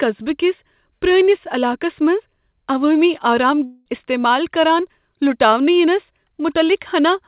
قصبہٕ کس پرٲنس علاقس منٛز عوٲمی آرام استعمال کران لُٹاونہٕ ینس متعلق ہنا